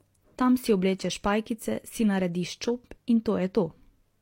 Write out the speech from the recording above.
Tam si oblečeš pajkice, si narediš čop in to je to.